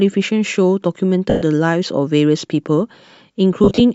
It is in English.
television show documented the lives of various people including